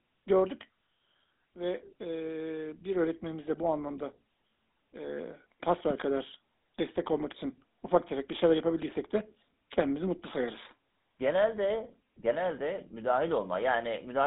gördük. Ve e, bir öğretmenimize bu anlamda e, pasper kadar destek olmak için ufak tefek bir şeyler yapabildiysek de kendimizi mutlu sayarız. Genelde genelde müdahil olma yani müdahil